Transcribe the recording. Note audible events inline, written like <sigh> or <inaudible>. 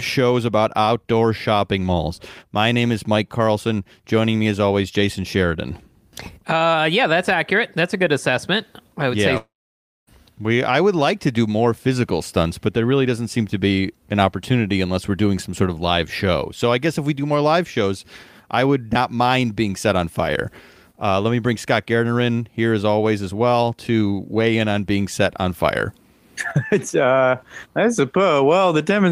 shows about outdoor shopping malls. My name is Mike Carlson. Joining me, as always, Jason Sheridan. Uh, yeah, that's accurate. That's a good assessment. I would yeah, We, I would like to do more physical stunts, but there really doesn't seem to be an opportunity unless we're doing some sort of live show. So I guess if we do more live shows, I would not mind being set on fire. Uh, let me bring Scott Gardner in here as always as well to weigh in on being set on fire. <laughs> it's, uh, I suppose. Well, the